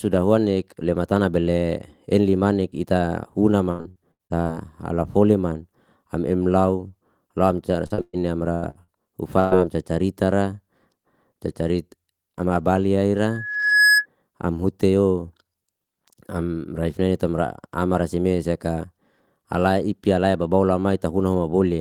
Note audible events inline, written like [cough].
asuda honek lematana bele eli manik ita hunaman, ita foliman am em lau, lau amca sampi ni amra ufai mam cacarita ra [hesitation] amra balia ira am huteyo am raif neni tu amra ama rasi me saka ala ipi alai babau lamai tahuna hua boli